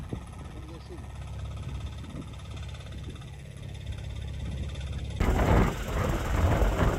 Thank you.